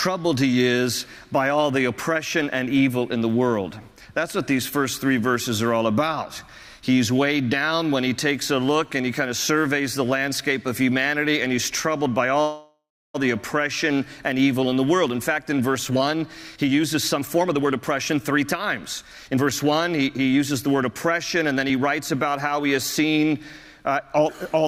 troubled he is by all the oppression and evil in the world. That's what these first three verses are all about. He's weighed down when he takes a look and he kind of surveys the landscape of humanity and he's troubled by all the oppression and evil in the world. In fact, in verse 1, he uses some form of the word oppression three times. In verse 1, he, he uses the word oppression and then he writes about how he has seen uh, all, all